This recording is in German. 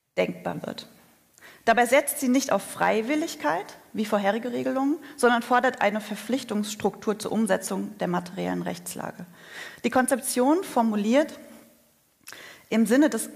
denkbar wird. Dabei setzt sie nicht auf Freiwilligkeit, wie vorherige Regelungen, sondern fordert eine Verpflichtungsstruktur zur Umsetzung der materiellen Rechtslage. Die Konzeption formuliert im Sinne des